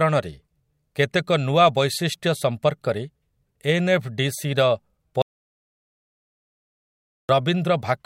କେତେକ ନୂଆ ବୈଶିଷ୍ଟ୍ୟ ସମ୍ପର୍କରେ 'ଏନ୍ ଏଫ୍ ଡି ସି'ର ରବିନ୍ଦ୍ର